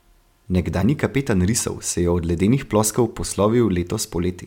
Nekdanji kapetan risov se je od ledenih ploskev poslovil letos poleti.